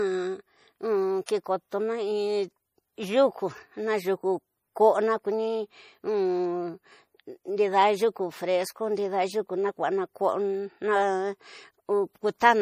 ki kotuna in yuku, na yuku ko'onoa kuni ndida yuku fresco, ndida yuku na ku'a na kutananu.